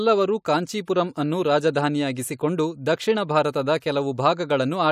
ಪಲ್ಲವರು ಕಾಂಚಿಪುರಂಅನ್ನು ರಾಜಧಾನಿಯಾಗಿಸಿಕೊಂಡು ದಕ್ಷಿಣ ಭಾರತದ ಕೆಲವು ಭಾಗಗಳನ್ನು